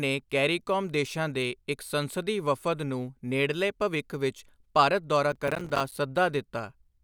ਨੇ ਕੈਰੀਕੌਮ ਦੇਸ਼ਾਂ ਦੇ ਇੱਕ ਸੰਸਦੀ ਵਫਦ ਨੂੰ ਨੇੜਲੇ ਭਵਿੱਖ ਵਿੱਚ ਭਾਰਤ ਦੌਰਾ ਕਰਨ ਦਾ ਸੱਦਾ ਦਿੱਤਾ।